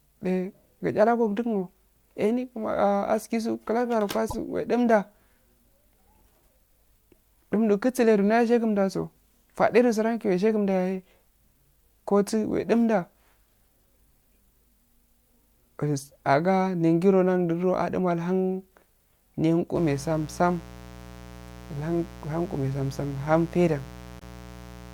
susharago dugun-oow ehn askisu kelafiyoroko askisu weddum da du kusuledu ndaw shegumddago fadedu tsirankki weshegundda yahe kotsu wedun dda asa ningiro nanduduro aduma ndalha niqqume tsam-tsam, illhan faidda